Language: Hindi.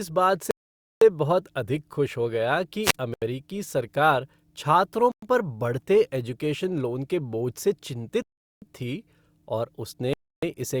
बात से बहुत अधिक खुश हो गया कि अमेरिकी सरकार छात्रों पर बढ़ते एजुकेशन लोन के बोझ से चिंतित थी और उसने इसे